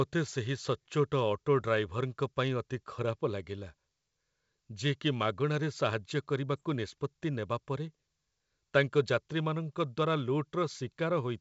ମୋତେ ସେହି ସଚ୍ଚୋଟ ଅଟୋ ଡ୍ରାଇଭର୍‌‌ଙ୍କ ପାଇଁ ଅତି ଖରାପ ଲାଗିଲା, ଯିଏକି ମାଗଣାରେ ସାହାଯ୍ୟ କରିବାକୁ ନିଷ୍ପତ୍ତି ନେବା ପରେ ତାଙ୍କ ଯାତ୍ରୀମାନଙ୍କ ଦ୍ୱାରା ଲୁଟ୍‌ର ଶିକାର